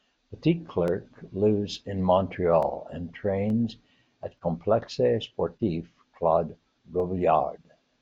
Petitclerc lives in Montreal, and trains at Complexe sportif Claude-Robillard.